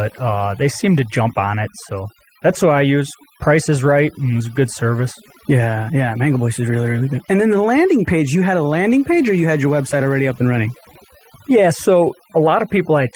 uh, they seem to jump on it. So that's what I use price is right and it was a good service. Yeah, yeah. Mango Voice is really, really good. And then the landing page, you had a landing page or you had your website already up and running? Yeah, so a lot of people I